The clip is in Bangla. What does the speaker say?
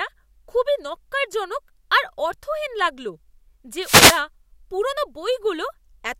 খুবই ন্যক্কারজনক আর অর্থহীন লাগল যে ওরা পুরনো বইগুলো এত